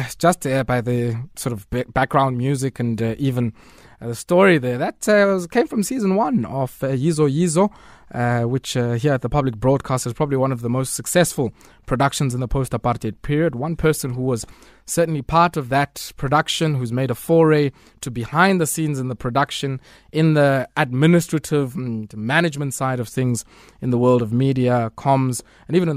just uh, by the sort of background music and uh, even uh, the story there. That uh, was, came from season one of Yizo Yizo, which here at the public broadcast is probably one of the most successful productions in the post apartheid period. One person who was certainly part of that production, who's made a foray to behind the scenes in the production, in the administrative and management side of things, in the world of media, comms, and even in